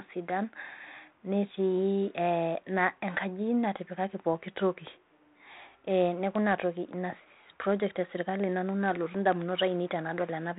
sdan. netio enkaji natipikaki pooki toki. neeku ina project esirkali naalotu nanu idamunot ainei tenadol ena